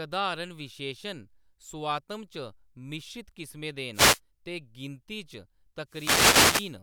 सधारण विशेशन सोआतम च मिश्रत किसमें दे न ते गिनती च तकरीबन बीह् न।